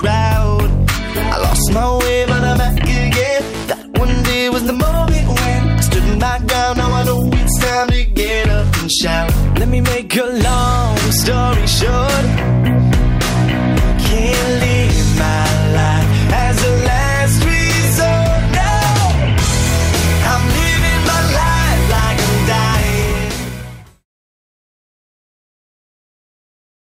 time to get up and shout. Let me make a long story short.